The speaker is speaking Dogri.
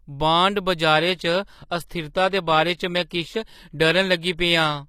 बांड बजारें च अस्थिरता दे बारे च में किश डरन लगी पेआ आं।